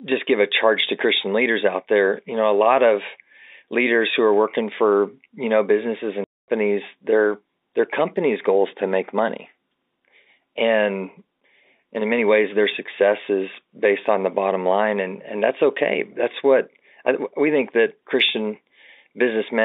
just give a charge to Christian leaders out there. You know, a lot of leaders who are working for you know businesses and companies, their their company's goal is to make money, and and in many ways their success is based on the bottom line and and that's okay that's what I, we think that christian businessmen